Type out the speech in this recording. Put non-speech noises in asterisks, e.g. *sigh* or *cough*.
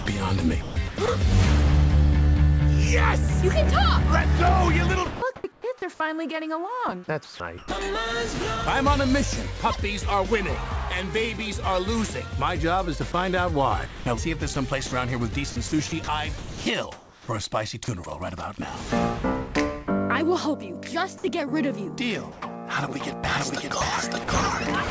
be onto me. *gasps* yes! You can talk! Let go, you little... Look, the kids are finally getting along. That's nice. I'm on a mission. Puppies are winning and babies are losing. My job is to find out why. Now, see if there's some place around here with decent sushi. I'd kill for a spicy tuna roll right about now. I will help you, just to get rid of you. Deal. How do we get past the guard?